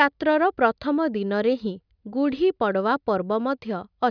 ନବରାତ୍ରର ପ୍ରଥମ ଦିନରେ ହିଁ ଗୁଢ଼ି ପଡ଼ୱା ପର୍ବ ମଧ୍ୟ